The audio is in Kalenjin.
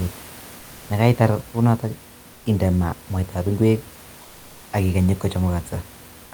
Nekaitar kou notok, inde maa mwaitab ingwek ak igeny kochemukonso,